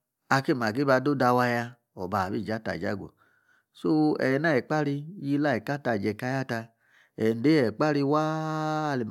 aki maggi aduda wayia wabi gi ataje aju so, i na ekpara ni ye like ateje kayata ekpaari waa'